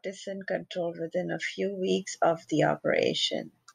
Partisan control within a few weeks of the operation.